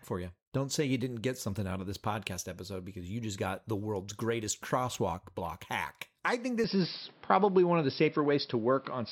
for you. Don't say you didn't get something out of this podcast episode because you just got the world's greatest crosswalk block hack. I think this is probably one of the safer ways to work on